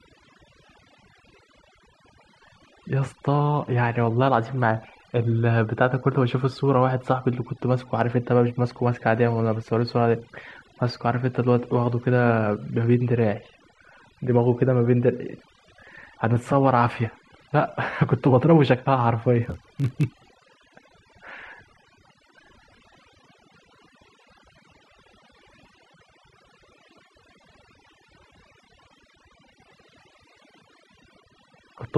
يا اسطى يعني والله العظيم مع البتاع ده كله بشوف الصورة واحد صاحبي اللي كنت ماسكه عارف انت بقى مش ماسكه ماسكة عادية ولا بس وريني الصورة دي ماسكه عارف انت الواد واخده كده ما بين دراعي دماغه كده ما بين دراعي هنتصور عافية لا كنت بضربه شكلها حرفيا كنت